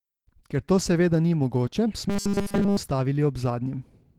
Ker to seveda ni mogoče, smo se z oceno ustavili ob zadnjem.